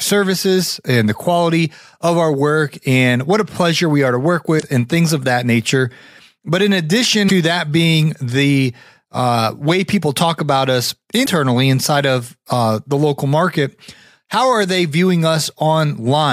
services and the quality of our work and what a pleasure we are to work with and things of that nature. But in addition to that being the uh, way people talk about us internally inside of uh, the local market, how are they viewing us online?